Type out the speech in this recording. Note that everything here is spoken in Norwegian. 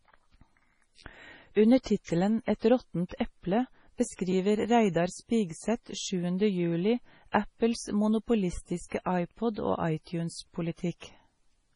Under tittelen "Et råttent eple" beskriver Reidar Spigseth 7. juli Apples monopolistiske iPod- og iTunes-politikk.